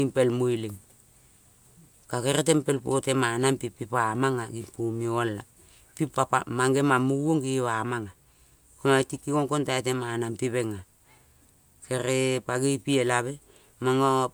pel mueleng ka gerel tempel po temana mpe pa manges nging pomiol pa mang ngemangmoi uong nge ma mang, mange ti kiang kotai remana mpe meng ea, bere-e pangoi pi elabe mongo